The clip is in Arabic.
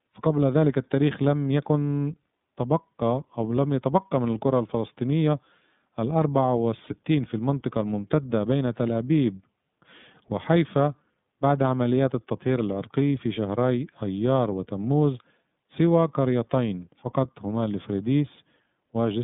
فقبل ذلك التاريخ لم يكن تبقى أو لم يتبقى من القرى الفلسطينية الأربعة والستين في المنطقة الممتدة بين تل أبيب وحيفا بعد عمليات التطهير العرقي في شهري أيار وتموز سوى قريتين فقط هما لفريديس وجسر